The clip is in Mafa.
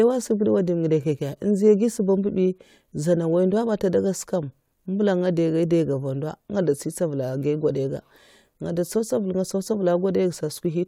sa bu dèh wa dum ngide'kye kye anzhiya gui sa aza mbubi zana nwoy ndo ba a ntè dè gèd'skè'kam un mbilam man èh dai ga va ndo nga ngodo tsau tsaval'a agai gwadaiga nga dow ntsau ntsaval, nga ntsau tsaval'a gwadaigsa'ka skwi hi